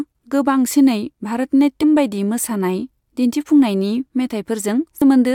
गोबांसिनै भारत नाट्यम बायदि मोसानाय दिन्थिफुंनायनि मेथायफोरजों सोमोन्दो